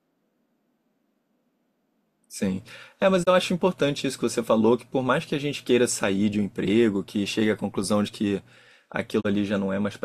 Sim. É, mas eu acho importante isso que você falou, que por mais que a gente queira sair de um emprego, que chegue à conclusão de que aquilo ali já não é mais